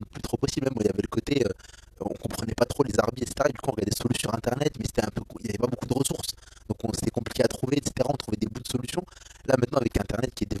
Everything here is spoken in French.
plus trop possible. Même, il y avait le côté, euh, on comprenait pas trop les arbitres, etc. Et du coup, on regardait des solutions sur Internet, mais c'était un peu, il y avait pas beaucoup de ressources. Donc, c'était compliqué à trouver, etc. On trouvait des bouts de solutions. Là, maintenant, avec Internet qui est